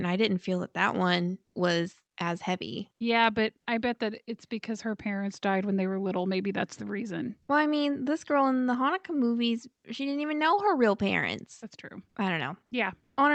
I didn't feel that that one was as heavy. Yeah, but I bet that it's because her parents died when they were little. Maybe that's the reason. Well, I mean, this girl in the Hanukkah movies, she didn't even know her real parents. That's true. I don't know. Yeah, on